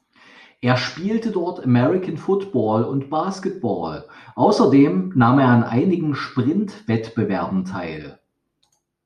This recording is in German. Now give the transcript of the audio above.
Er spielte dort American Football und Basketball, außerdem nahm er an einigen Sprint-Wettbewerben teil.